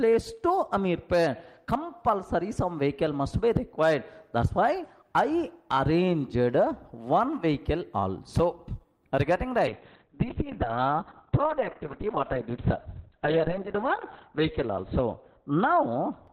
place to Ameerpet. Compulsory some vehicle must be required. That's why I arranged one vehicle also. Regarding right, this is the third activity what I did sir. I arranged one vehicle also. Now,